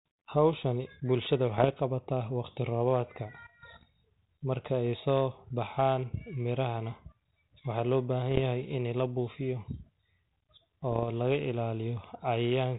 Howshani bulshada waxay qabata waqti robadka, markay sobaxan miraha nah waxa lobahanyahay ini labufiyo oo laga ilaliyo cayayanka